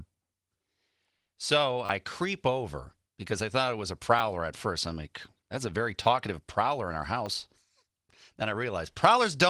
So I creep over because I thought it was a prowler at first. I'm like, that's a very talkative prowler in our house. Then I realized prowlers don't